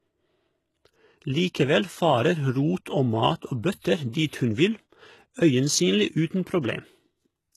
Likevel farer rot og mat og bøtter dit hun vil, øyensynlig uten problem.